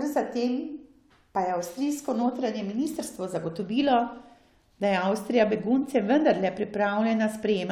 zatem pa je avstrijsko notranje ministrstvo zagotovilo, da je Avstrija begunce vednarle pripravljena sprejemati